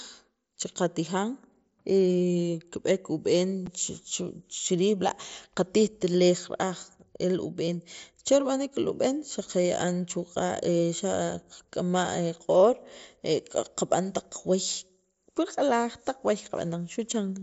che qatijan kib'eek chi chiriij b'la' katijt leej ra'aj el ub'en che rib'aniik li ub'en xa qaqiya'an chu' q'a' xa' qak'ama' q'or qab'an taq waay pi q'alaj taq waay xu' chan